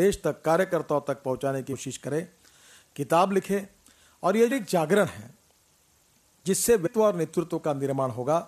देश तक कार्यकर्ताओं तक पहुंचाने की कोशिश करें किताब लिखें और ये जागरण है जिससे व्यक्तित्व और नेतृत्व का निर्माण होगा